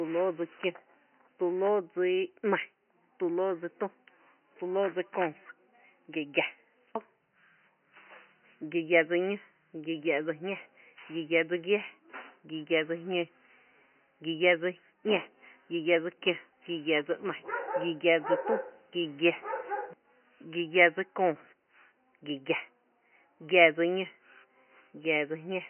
tulóó dsi kió, tulóó dsi ‘ny, tulóó dsi tü, tulóó dsi köö, tulóó, gi giⱥ dsi ñó, gi giⱥ dsi jñá, gi giⱥ dsi giⱥá, gi giⱥ dsi jñóó, gi giⱥ dsi ‘ña, gi giⱥ dsi kió, gi giⱥ dsi ‘ny, gi giⱥ dsi tü, gi giⱥ dsi köö, giⱥⱥ, giⱥ ñó, giⱥ jñá,